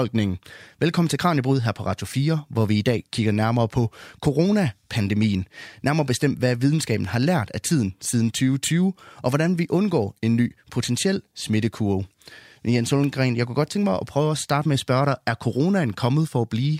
befolkningen. Velkommen til Kranjebrud her på Radio 4, hvor vi i dag kigger nærmere på corona pandemien. Nærmere bestemt, hvad videnskaben har lært af tiden siden 2020, og hvordan vi undgår en ny potentiel smittekurve. Men Jens Ullengren, jeg kunne godt tænke mig at prøve at starte med at spørge dig, er coronaen kommet for at blive?